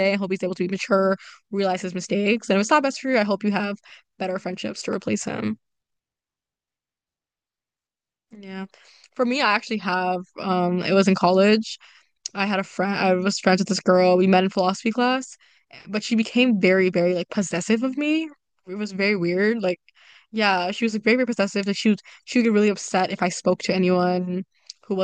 day. I hope he's able to be mature, realize his mistakes, and if it's not best for you, I hope you have better friendships to replace him. Yeah. For me, I actually have, um, it was in college. I had a friend, I was friends with this girl. We met in philosophy class, but she became very, very like possessive of me. It was very weird. Like, yeah, she was like, very, very possessive. Like she would, she would get really upset if I spoke to anyone who